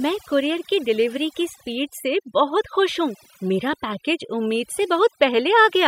मैं कूरियर की डिलीवरी की स्पीड से बहुत खुश हूँ। मेरा पैकेज उम्मीद से बहुत पहले आ गया!